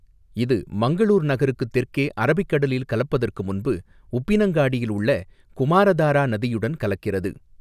இது மங்களூர் நகருக்குத் தெற்கே அரபிக் கடலில் கலப்பதற்கு முன்பு உப்பினங்காடியில் உள்ள குமாரதாரா நதியுடன் கலக்கிறது.